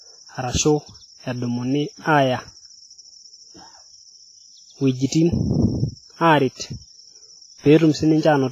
ashu edumuni aat=ya iwuejitin aaret, pee etum sii ninche aanoto